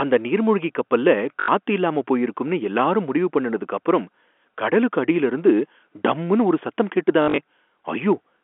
அந்த நீர்மூழ்கிக் கப்பல்ல காத்து இல்லாம போயிருக்கும்னு எல்லாரும் முடிவு பண்ணுனதுக்கு அப்பறம் கடலுக்கு அடியில இருந்து டம்முன்னு ஒரு சத்தம் கேட்டதாமே, ஐயோ